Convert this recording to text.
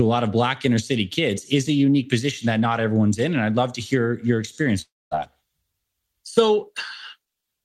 a lot of black inner city kids is a unique position that not everyone's in. And I'd love to hear your experience that. So,